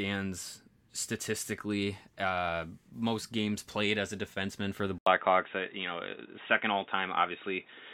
stands statistically, uh, most games played as a defenseman for the Blackhawks. Uh, you know, second all time, obviously,